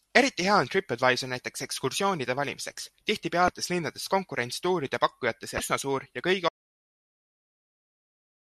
Eriti hea on TripAdvisor näiteks ekskursioonide valimiseks - tihtipeale suuremates linnades konkurents tuuride pakkujate üsna suur ja kõige